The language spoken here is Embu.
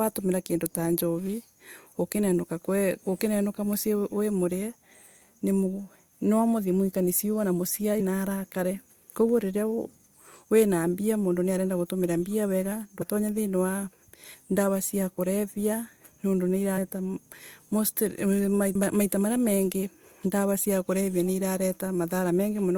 watumira kindu ta njovi ukinenuka kwe ukinenuka mucii wi murie, na muthie mwikanie ciugo na muciari na arakare. Koguo riria wina mbia mundu niarenda gutumira mbia wega ndugatonye thiini wa dawa cia kulevya nundu niarareta m. mostly maita maria mengi dawa cia kulevya ni irareta madhara mengi muno muno